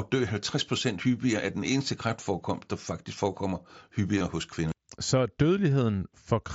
dø 50% hyppigere af den eneste kræftforekomst, der faktisk forekommer hyppigere hos kvinder. Så dødeligheden for